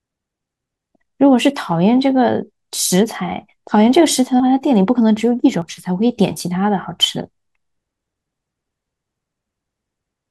如果是讨厌这个食材，讨厌这个食材的话，他店里不可能只有一种食材，我可以点其他的好吃的。